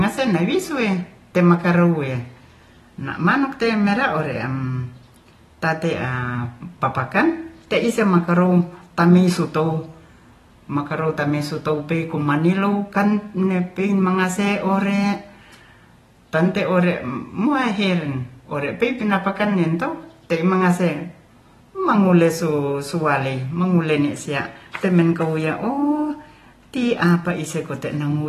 mangasen nawi'sue temakarowue na'manuk temera oreaam tatean papakan te'ise makarou tamisutou- pe kumanilowkan ne'pi mangase ore tante ore mu'aiheren ore pei napakan nentou tei mangase mangulesus suale mangule'ne sia temen ko ya'o ti apa ise kote